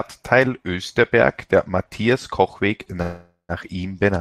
Stadtteil Österberg der Matthias-Koch-Weg nach ihm